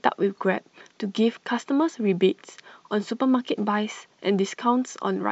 up with grab to give customers rebates on supermarket buys and discounts on